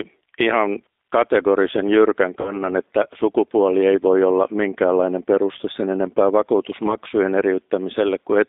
ihan kategorisen jyrkän kannan, että sukupuoli ei voi olla minkäänlainen peruste sen enempää vakuutusmaksujen eriyttämiselle kuin